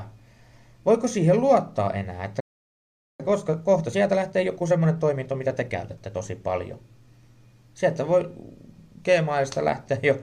voiko siihen luottaa enää, että koska kohta sieltä lähtee joku semmoinen toiminto, mitä te käytätte tosi paljon. Sieltä voi Gmailista lähtee joku